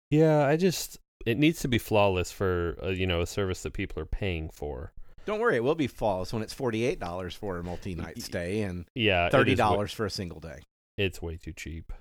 yeah, I just it needs to be flawless for uh, you know a service that people are paying for. Don't worry, it will be flawless when it's forty eight dollars for a multi night stay and yeah, thirty dollars for a single day. It's way too cheap.